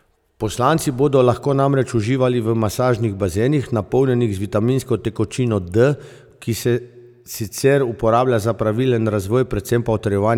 Poslanci bodo lahko namreč uživali v masažnih bazenih, napolnjenih z vitaminsko tekočino D, ki se sicer uporablja za pravilen razvoj, predvsem pa utrjevanje